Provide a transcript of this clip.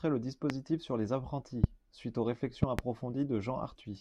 le dispositif sur les apprentis, suite aux réflexions approfondies de Jean Arthuis.